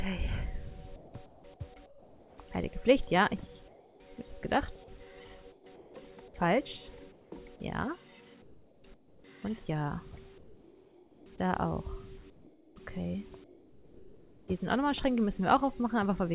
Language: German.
Okay. Heilige Pflicht, ja. Ich hätte das gedacht. Falsch. Ja. Und ja. Da auch. Okay. Hier sind auch nochmal Schränke, die müssen wir auch aufmachen, einfach weil wir